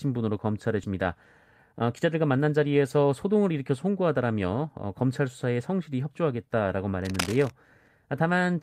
신분으로 검찰에 출석했습니다. 어, 기자들과 만난 자리에서 소동을 일으켜 송구하다라며 어, 검찰 수사에 성실히 협조하겠다라고 말했는데요. 아, 다만